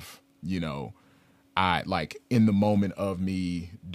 you know, I like in the moment of me